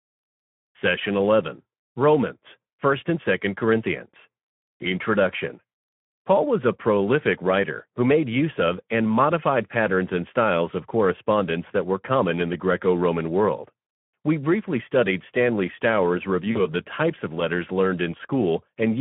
Session 11 Romans, 1st and 2nd Corinthians. Introduction Paul was a prolific writer who made use of and modified patterns and styles of correspondence that were common in the Greco Roman world. We briefly studied Stanley Stowers' review of the types of letters learned in school and